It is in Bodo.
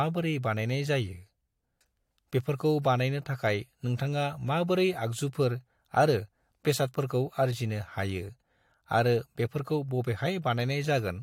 माबोरै बानायनाय जायो, बेफोरखौ बानायनो थाखाय नोंथाङा माबोरै आगजुफोर आरो बेसादफोरखौ आरजिनो हायो आरो बेफोरखौ बबेहाय बानायनाय जागोन